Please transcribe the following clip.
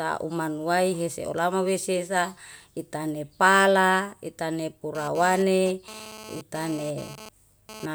sauman wae hese olama wesesa ita nepala, itane pura wane, itane